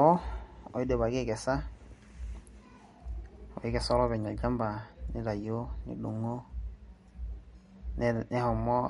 oidipaki aikesa, oikesa olopeny olchampa nitayio, nidong'o neshomo